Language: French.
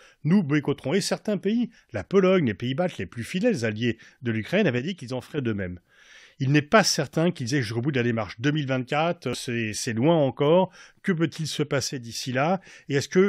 nous boycotterons. Et certains pays, la Pologne, les Pays-Baltes, les plus fidèles alliés de l'Ukraine, avaient dit qu'ils en feraient de même il n'est pas certain qu'ils aient jusqu'au bout de la démarche. 2024, euh, c'est loin encore. Que peut-il se passer d'ici là Et est-ce que